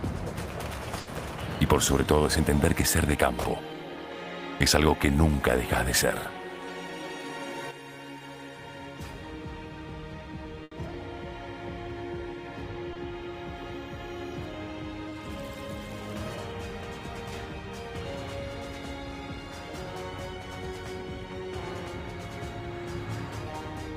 Y por sobre todo es entender que ser de campo es algo que nunca deja de ser.